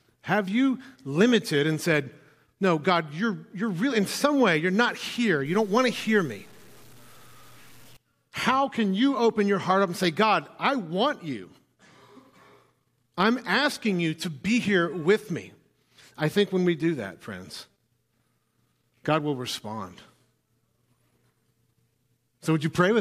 Have you limited and said, no, God, you're, you're really, in some way, you're not here. You don't want to hear me. How can you open your heart up and say, God, I want you? I'm asking you to be here with me. I think when we do that, friends, God will respond. So, would you pray with